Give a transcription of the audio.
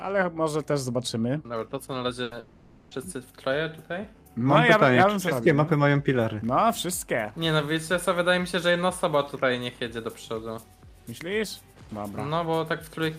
ale może też zobaczymy. Dobra, to co na razie wszyscy w troje tutaj? Mam no, pytanie, ja, ja wszystkie mapy mają pilary? No, wszystkie. Nie no, wiecie co, wydaje mi się, że jedna osoba tutaj niech jedzie do przodu. Myślisz? Dobra. No bo tak w trójkę